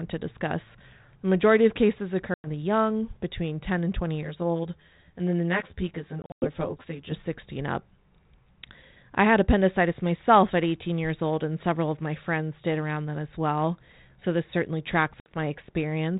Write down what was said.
on to discuss. The majority of cases occur the young, between 10 and 20 years old, and then the next peak is in older folks, ages 16 up. I had appendicitis myself at 18 years old, and several of my friends did around then as well. So this certainly tracks my experience.